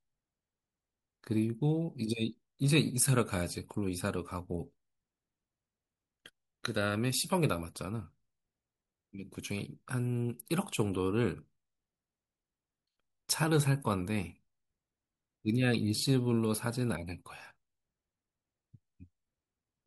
그리고 이제 이제 이사를 가야지. 그걸로 이사를 가고 그다음에 10억이 남았잖아. 근데 그중에 한 1억 정도를 차를 살 건데 그냥 일시불로 사진 않을 거야.